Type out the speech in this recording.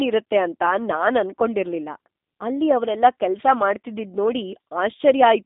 ಇರುತ್ತೆ ಅಂತ ನಾನ್ ಅನ್ಕೊಂಡಿರ್ಲಿಲ್ಲ, ಅಲ್ಲಿ ಅವ್ರೆಲ್ಲ ಕೆಲ್ಸ ಮಾಡ್ತಿದ್ದಿದ್ನೋಡಿ ಆಶ್ಚರ್ಯ ಆಯ್ತು.